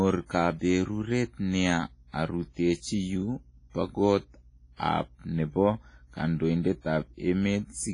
kaperuret nia arutechi yuu pa kot ap nepo kandoitet ap emet si